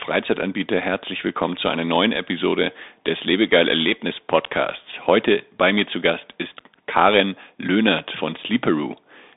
Freizeitanbieter, herzlich willkommen zu einer neuen Episode des Lebegeil Erlebnis Podcasts. Heute bei mir zu Gast ist Karen Löhnert von Sleeperoo.